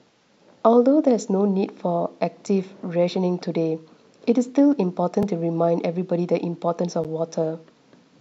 although there is no need for active rationing today it is still important to remind everybody the importance of water